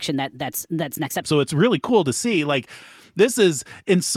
action that that's that's next step so it's really cool to see like this is in some